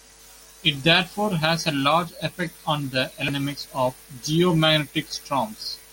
It therefore has a large effect on the electrodynamics of geomagnetic storms.